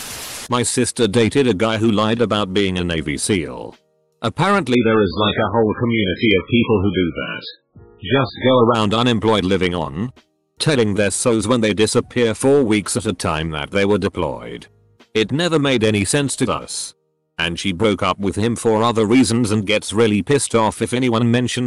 My sister dated a guy who lied about being a Navy SEAL. Apparently there is like a whole community of people who do that just go around unemployed living on? Telling their SOs when they disappear for weeks at a time that they were deployed. It never made any sense to us. And she broke up with him for other reasons and gets really pissed off if anyone mentions